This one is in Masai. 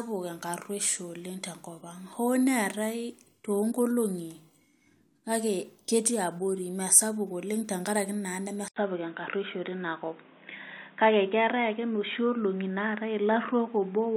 enkaruoshio tenkop aang, oo neatae tonkolongi kake ketii abori oleng mesaj naa nemesapuk enkaruoisho tinakop, kake keeta ake noshi olongi naatae laruok moobo